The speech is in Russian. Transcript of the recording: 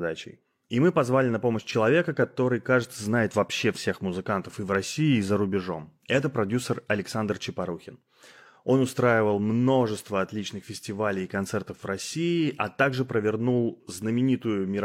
задачей. И мы позвали на помощь человека, который, кажется, знает вообще всех музыкантов и в России, и за рубежом. Это продюсер Александр Чепарухин. Он устраивал множество отличных фестивалей и концертов в России, а также провернул знаменитую